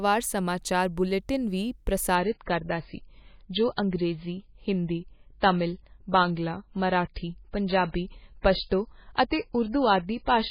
ਸਮਾਚਾਰ ਬੁਲੇਟਿਨ ਵੀ ਪ੍ਰਸਾਰਿਤ ਕਰਦਾ ਸੀ ਜੋ ਅੰਗਰੇਜ਼ੀ, ਹਿੰਦੀ, ਤਮਿਲ, ਬਾਂਗਲਾ, ਮਰਾਠੀ, ਪੰਜਾਬੀ, ਪਸ਼ਤੋ ਅਤੇ ਉਰਦੂ ਆਦਿ